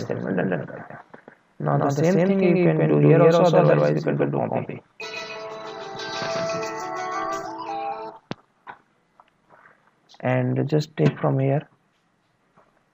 तरह से हमें डन करते हैं now the same thing you can do here also otherwise you can do copy and just take from hair